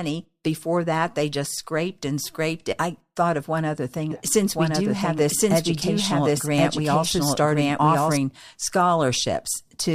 money. Before that, they just scraped and scraped. I thought of one other thing. Since we do have this educational grant, we also started offering scholarships to